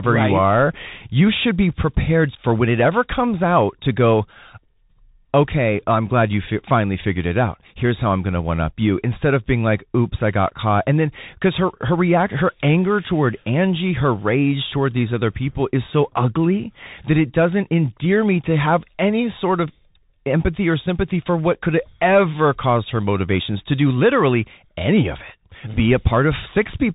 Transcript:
right. you are, you should be prepared for when it ever comes out to go, okay, I'm glad you fi- finally figured it out. Here's how I'm going to one up you. Instead of being like, oops, I got caught. And then, because her, her react, her anger toward Angie, her rage toward these other people is so ugly that it doesn't endear me to have any sort of empathy or sympathy for what could have ever caused her motivations to do literally any of it. Be a part of six people